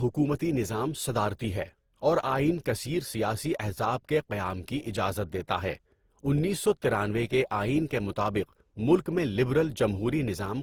حکومتی نظام صدارتی ہے اور آئین کثیر سیاسی احزاب کے قیام کی اجازت دیتا ہے۔ انیس سو ترانوے کے آئین کے مطابق ملک میں لبرل جمہوری نظام